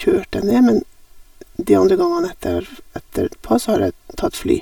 kjørte jeg ned, men de andre gangene etterf etterpå, så har jeg tatt fly.